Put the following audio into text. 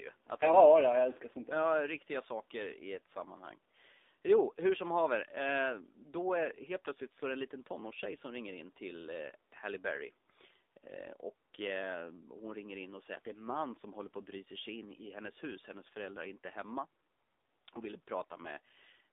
ju. Att de, ja, ja, jag älskar sånt där. Ja, riktiga saker i ett sammanhang. Jo, hur som haver, eh, då är, helt plötsligt så är det en liten tonårstjej som ringer in till eh, Halle Berry. Eh, och eh, hon ringer in och säger att det är en man som håller på att bryta sig in i hennes hus, hennes föräldrar är inte hemma. Och vill prata med,